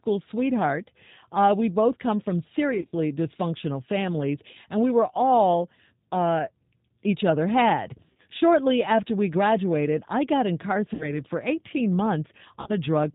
school sweetheart. Uh, we both come from seriously dysfunctional families, and we were all uh, each other had. Shortly after we graduated, I got incarcerated for 18 months on a drug